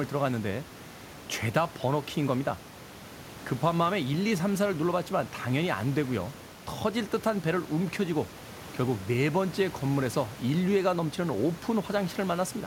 들어갔는데 죄다 번호 키인 겁니다. 급한 마음에 1, 2, 3, 4를 눌러봤지만 당연히 안 되고요. 터질 듯한 배를 움켜쥐고 결국 네 번째 건물에서 인류애가 넘치는 오픈 화장실을 만났습니다.